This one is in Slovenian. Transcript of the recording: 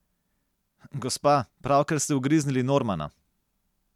Gospa, pravkar ste ugriznili Normana.